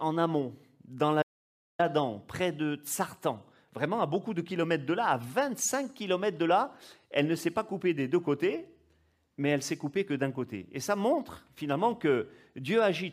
en amont, dans la d'Adam, près de Tsartan, vraiment à beaucoup de kilomètres de là, à 25 kilomètres de là, elle ne s'est pas coupée des deux côtés, mais elle s'est coupée que d'un côté. Et ça montre finalement que Dieu agit